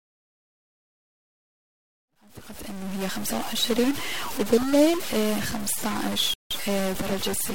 الحرارة الأمثل بالنهار اعتقد هي خمسة و عشرين و بالليل اي- خمستعش دلرجة